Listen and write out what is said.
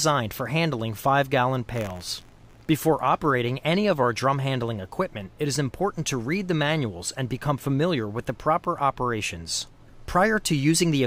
designed for handling 5-gallon pails. Before operating any of our drum handling equipment, it is important to read the manuals and become familiar with the proper operations. Prior to using the